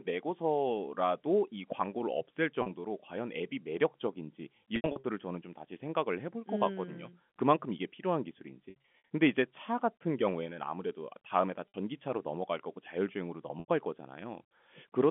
내고서라도 이 광고를 없앨 정도로 과연 앱이 매력적인지 이런 것들을 저는 좀 다시 생각을 해볼 것 음. 같거든요. 그만큼 이게 필요한 기술인지. 근데 이제 차 같은 경우에는 아무래도 다음에 다 전기차로 넘어갈 거고 자율주행으로 넘어갈 거잖아요. 그러다